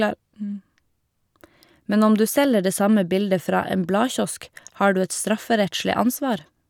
Men om du selger det samme bildet fra en bladkiosk, har du et strafferettslig ansvar?